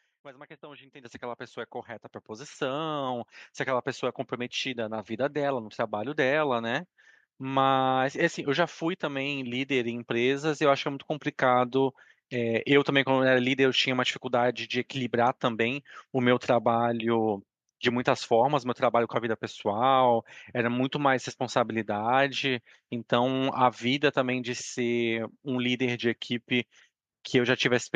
Mas é uma questão de entender se aquela pessoa é correta para a posição, se aquela pessoa é comprometida na vida dela, no trabalho dela, né? Mas, é assim, eu já fui também líder em empresas, e eu acho que é muito complicado. É, eu também, quando era líder, eu tinha uma dificuldade de equilibrar também o meu trabalho de muitas formas, meu trabalho com a vida pessoal, era muito mais responsabilidade. Então, a vida também de ser um líder de equipe que eu já tive a